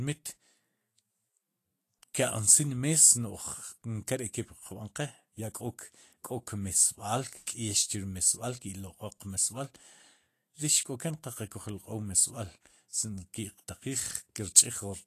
tinmit ka'nsin mees no'j nkere'kep wu qb'an qe ya k'o k'o kmeesbál kk'eyex chi ri meesb'al ki loq'waaq mesb'al ri ixk'oken qla qe kuj loq' ilq'oow meesb'al sin ke'q taqiij, ki rch'ij jun